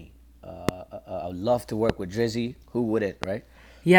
Uh, uh, uh I, would love to work with Drizzy. Who wouldn't, right?